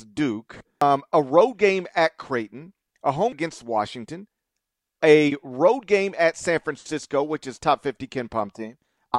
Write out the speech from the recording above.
Duke, um, a road game at Creighton, a home against Washington, a road game at San Francisco, which is top 50 KenPom team.